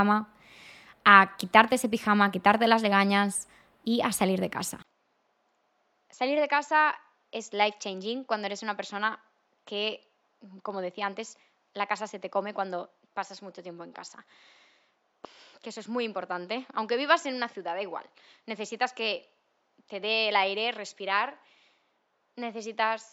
cama, a quitarte ese pijama, a quitarte las legañas y a salir de casa. Salir de casa es life changing cuando eres una persona que, como decía antes, la casa se te come cuando pasas mucho tiempo en casa. que eso es muy importante. Aunque vivas en una ciudad, da igual. Necesitas que te dé el aire, respirar. Necesitas